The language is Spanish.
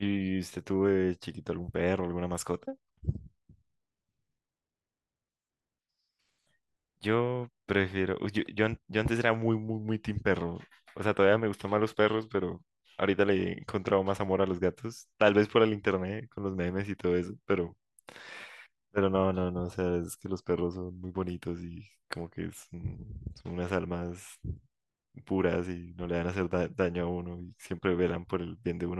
¿Y usted tuvo de chiquito algún perro, alguna mascota? Yo prefiero, yo, yo, an- yo antes era muy, muy, muy team perro. O sea, todavía me gustan más los perros, pero ahorita le he encontrado más amor a los gatos. Tal vez por el internet, con los memes y todo eso, pero, pero no, no, no. O sea, es que los perros son muy bonitos y como que son, son unas almas puras y no le van a hacer da- daño a uno y siempre velan por el bien de uno.